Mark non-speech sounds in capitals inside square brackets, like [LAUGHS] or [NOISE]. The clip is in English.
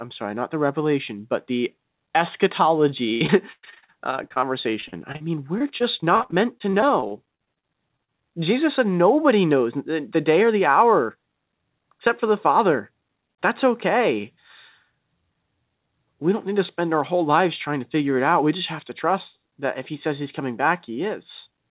I'm sorry, not the revelation, but the eschatology [LAUGHS] uh, conversation. I mean, we're just not meant to know. Jesus said nobody knows the, the day or the hour except for the Father. That's okay. We don't need to spend our whole lives trying to figure it out. We just have to trust that if he says he's coming back, he is.